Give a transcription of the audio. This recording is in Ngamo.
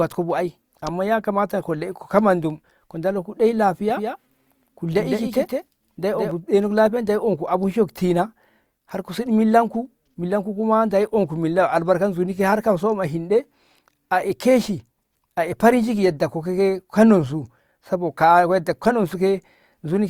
bu ai amma yakamata ka kah mandu ka ɗeyi lahiya ka la'ik te Deyi onku abinci ki te yo ku tina ki millah yo albarka har a e keshi a e farinciki yadda ka ko ke yadda ka nonsu ka nonsu ka ai